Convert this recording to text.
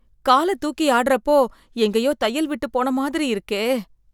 கால தூக்கி ஆடறப்போ, எங்கயோ தையல் விட்டுப்போன மாதிரி இருக்கே...